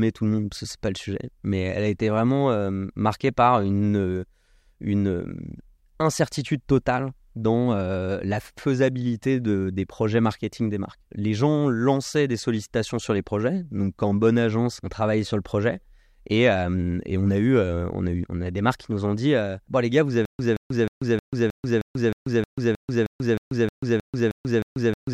tout le monde parce que c'est pas le sujet, mais elle a été vraiment marquée par une, une incertitude totale dans la faisabilité de, des projets marketing des marques. Les gens lançaient des sollicitations sur les projets, donc en bonne agence, on travaillait sur le projet. Et, et on, a eu, on, a eu, on a des marques qui nous ont dit Bon, les gars, vous avez